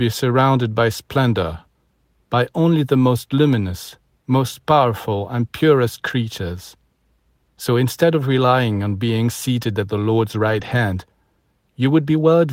be surrounded by splendor, by only the most luminous, most powerful and purest creatures. So instead of relying on being seated at the Lord's right hand, you would be well